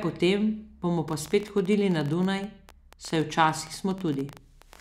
potem, bomo pa spet hodili na Dunaj, saj včasih smo tudi.